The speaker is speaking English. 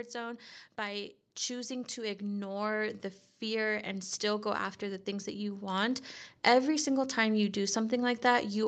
zone, by choosing to ignore the fear and still go after the things that you want, Every single time you do something like that, you